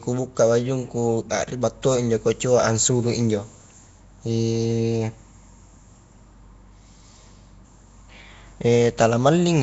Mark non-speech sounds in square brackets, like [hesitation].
kubukka bajungku a riba toi injo kecoa a ansulu injo, [hesitation] tala mallingi